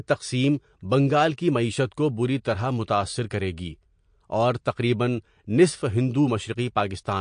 تقسیم بنگال کی معیشت کو بری طرح متاثر کرے گی، اور تقریباً نصف ہندو مشرقی پاکستان